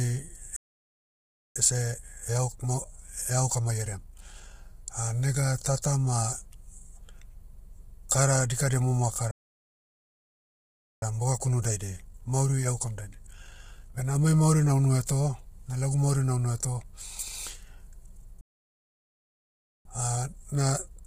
ese, eauk- mau- eaukamai heream. nega tata ma, kara dikadia momo akaram boga kunu daidai, mauri eaukam dainai. Bena amai mauri na unu heto, na lagu mauri na unu eto. na